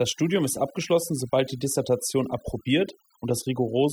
Das Studium ist abgeschlossen, sobald die Dissertation approbiert und das Rigorosum